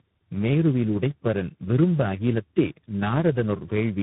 மேருவிலுடைப்பரன் விரும்ப அகிலத்தே நாரதனொர் வேள்வியை